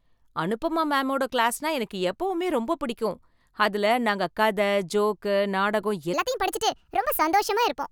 அனுபமா மேமோட கிளாஸ்னா எனக்கு எப்பவுமே ரொம்ப பிடிக்கும். அதுல நாங்க கதை, ஜோக்கு, நாடகம் எல்லாத்தையும் படிச்சிட்டு ரொம்ப சந்தோஷமா இருப்போம்.